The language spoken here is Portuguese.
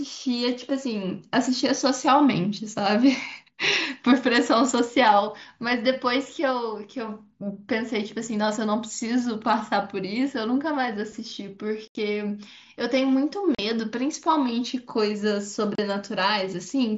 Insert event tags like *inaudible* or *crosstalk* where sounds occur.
assistia, tipo assim, assistia socialmente, sabe? *laughs* Por pressão social. Mas depois que eu, que eu pensei, tipo assim, nossa, eu não preciso passar por isso, eu nunca mais assisti, porque eu tenho muito medo, principalmente coisas sobrenaturais, assim,